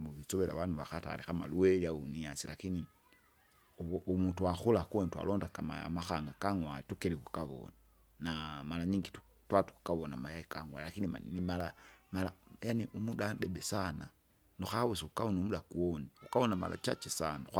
uvusovela avanu vakatale kama lueri au uniasai lakini, uvu- umutwa akula kuntwa alonda kamaya amakana kang'wale tukili ukukavona, na maranyingi tu- twatukukawona mayai gang'wale, lakini mani- nimala, mala yaani umuda andebe sana, nukawesa ukawa numda kuone, ukawa na marachache sana, kwa